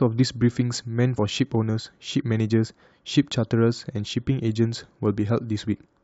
of these briefings meant for shipowners ship managers ship charterers and shipping agents will be held this week